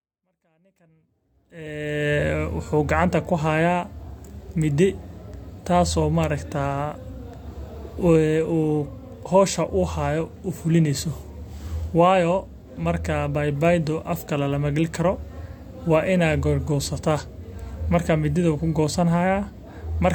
wuxuu gacanta kuhaaya mindi waayo faka lamala gali Jaro